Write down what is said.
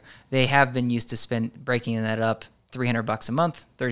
They have been used to spend breaking that up 300 bucks a month,